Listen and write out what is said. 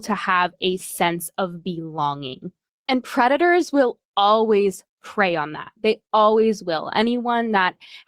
to have a sense of belonging. And predators will always prey on that. They always will. Anyone that